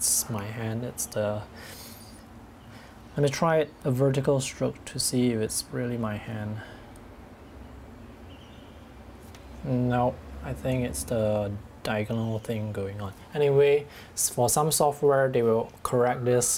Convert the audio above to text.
it's my hand it's the I'm gonna try a vertical stroke to see if it's really my hand no I think it's the diagonal thing going on anyway for some software they will correct this